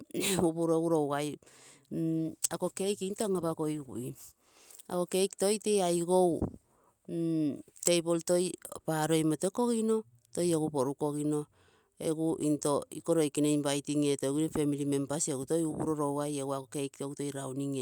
upuro egu rougai ako cake into an apakogigui, ako cake toi tee aigou, mm table toi paroi motekogino toi egu porukogino egu into, iko roikene inviting etogino tege family members egu toi upuro rougau egu toi ako cake egu toi rounding